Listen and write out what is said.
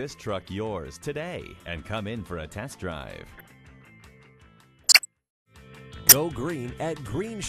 this truck yours today and come in for a test drive. Go green at Green